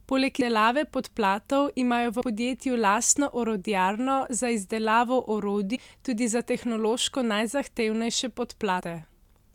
Poleg izdelave podplatov imajo v podjetju lastno orodjarno za izdelavo orodij tudi za tehnološko najzahtevnejše podplate.